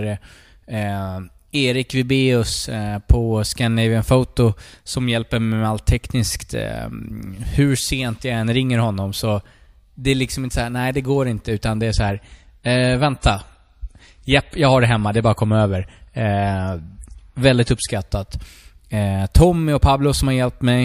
är eh, Erik Vibeus eh, på Scandinavian Photo som hjälper mig med allt tekniskt. Eh, hur sent jag än ringer honom så det är liksom inte så här, nej det går inte, utan det är så här, eh, vänta. Japp, jag har det hemma, det är bara att komma över. Eh, väldigt uppskattat. Tommy och Pablo som har hjälpt mig